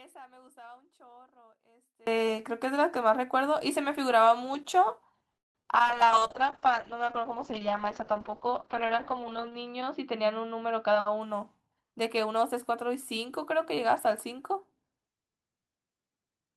Esa Este, creo que es de las que más recuerdo y se me figuraba mucho a la otra, pa- no me acuerdo cómo se llama esa tampoco, pero eran como unos niños y tenían un número cada uno. De que uno, dos, tres, cuatro y cinco, creo que llegaba hasta el cinco.